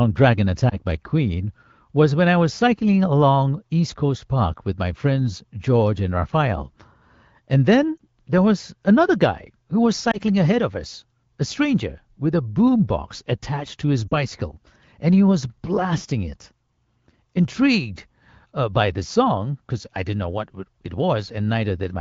Dragon Attack by Queen was when I was cycling along East Coast Park with my friends George and Raphael. And then there was another guy who was cycling ahead of us, a stranger with a boombox attached to his bicycle, and he was blasting it. Intrigued uh, by the song, because I didn't know what it was, and neither did my